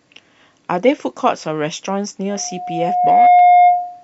are there food courts or restaurants near C P F Board